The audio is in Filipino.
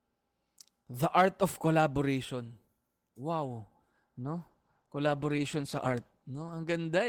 The art of collaboration. Wow, no? Collaboration sa art, no? Ang ganda